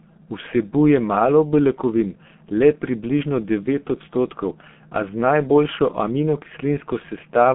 Vsebuje malo beljakovin, le približno devet odstotkov, a z najboljšo aminokislinsko sestavo